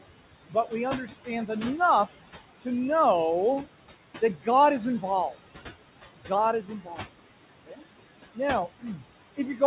but we understand enough to know that God is involved. God is involved. Okay? Now, if you go